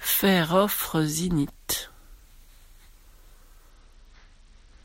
Faire offres init.